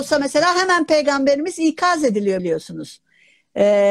olsa mesela hemen peygamberimiz ikaz ediliyor biliyorsunuz. Ee,